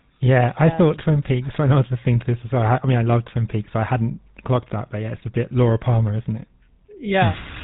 Yeah, I um, thought Twin Peaks when I was listening to this as well. I, I mean, I love Twin Peaks, so I hadn't clocked that, but yeah, it's a bit Laura Palmer, isn't it? Yeah,